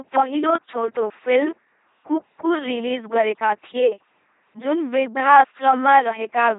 पहिलो छोटो film Kukkur release गरेका थिए जुन वृद्धाश्रममा रहेका